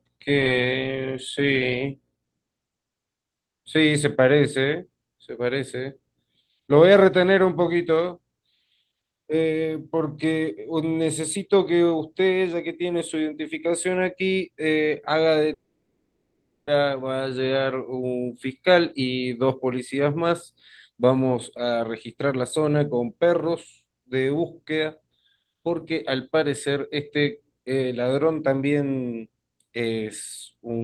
ok, sí. Sí, se parece, se parece. Lo voy a retener un poquito. Eh, porque necesito que usted, ya que tiene su identificación aquí, eh, haga de Ahora va a llegar un fiscal y dos policías más. Vamos a registrar la zona con perros de búsqueda, porque al parecer este eh, ladrón también es un